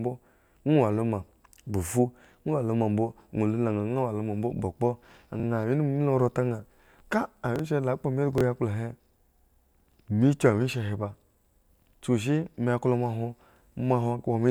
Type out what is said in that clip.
mbo owo wo lo ma ba fu ŋwo wo lo ma mbo ŋwo lula nha la ŋwo wo lo me mbo ba kpo awyen num milo oran tanhaka awyen she hela kpo me endhgo yakpla he me kyu awyeshe he ba chukushi me klo mahwon mahwon kpo me